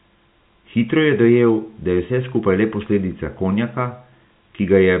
Hitro je dojel, da je vse skupaj le posledica konjaka, ki ga je